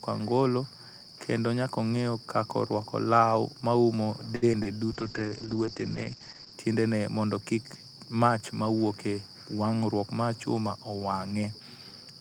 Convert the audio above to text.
angolo kendo nyaka ong'e kaka oruako law ma oumo dende duto tee lwetene, tiendene mondo kik mach mawuok e wang'ruok mar chuma owang'e.